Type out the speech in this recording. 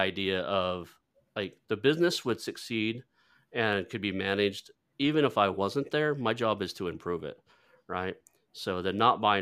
idea of like the business would succeed and could be managed even if I wasn't there. My job is to improve it, right? So that not buying